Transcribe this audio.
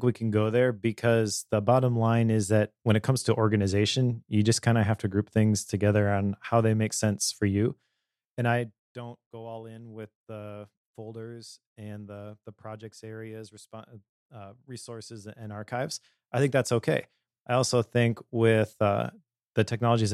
we can go there because the bottom line is that when it comes to organization, you just kind of have to group things together on how they make sense for you. And I don't go all in with the folders and the the projects areas, resp- uh, resources and archives. I think that's okay. I also think with uh, the technologies